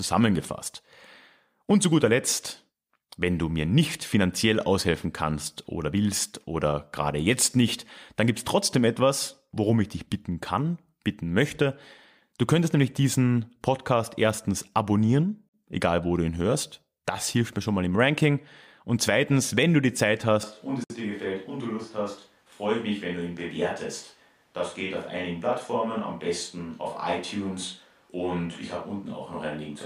zusammengefasst. Und zu guter Letzt wenn du mir nicht finanziell aushelfen kannst oder willst oder gerade jetzt nicht, dann gibt's trotzdem etwas, worum ich dich bitten kann, bitten möchte. Du könntest nämlich diesen Podcast erstens abonnieren, egal wo du ihn hörst. Das hilft mir schon mal im Ranking. Und zweitens, wenn du die Zeit hast und es dir gefällt und du Lust hast, freue ich mich, wenn du ihn bewertest. Das geht auf einigen Plattformen, am besten auf iTunes. Und ich habe unten auch noch einen Link zu